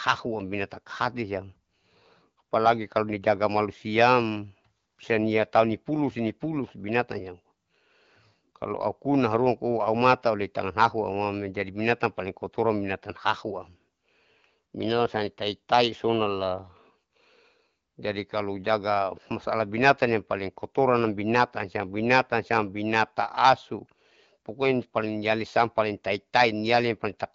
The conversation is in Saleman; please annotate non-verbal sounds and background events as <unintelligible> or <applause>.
hahu binatan khatisiam apalagi kalo nijaga malu siam siamniatau nipulusi nipulusi binataniam. kalo aukuna hauruma aumatauleta hahu auamle jadi binatan paling kotorann binatan hahuam <unintelligible> santaitaiso nala jadi kalo jaga masalah binatan yang paling kotorannam binatan siam binatan siam binatan asu pokonya nipaling yalisiiam paling taitai niale yang paling